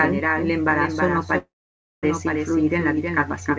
general, el embarazo no parece influir en la discapacidad